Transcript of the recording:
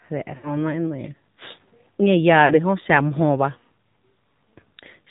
re fáá’ra jö e nɇɇ, ñee llave jö xa jöba,